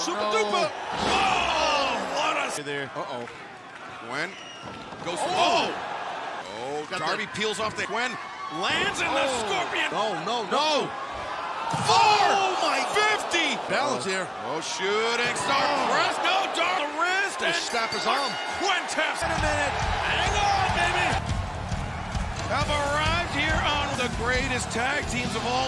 Super no. duper. Oh, what a there. Uh-oh. Quinn goes. Oh. Oh, oh Darby that. peels off the Quinn lands in oh. the scorpion. No, no, no. no. Four. Oh my. Fifty. Balance here. Oh, shooting star. Oh. Press. No, Darby. The wrist. They snap his arm. Quinn taps. Wait a minute. Hang on, baby. Have arrived here on the greatest tag teams of all